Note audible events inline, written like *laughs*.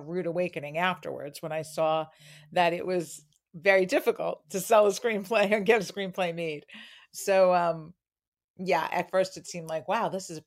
rude awakening afterwards when I saw that it was very difficult to sell a screenplay *laughs* and get a screenplay made. So, um, yeah, at first it seemed like, wow, this is a